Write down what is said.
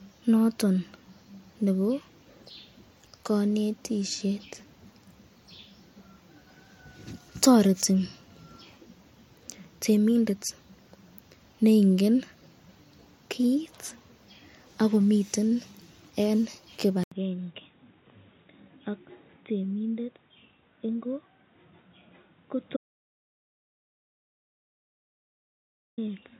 noton nebo kanetisyet, toreti temindet neingen kit akomiten eng kibakenge ak temindet ingo kotoreti konet